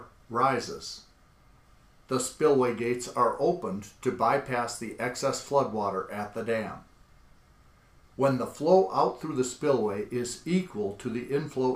rises. The spillway gates are opened to bypass the excess floodwater at the dam. When the flow out through the spillway is equal to the inflow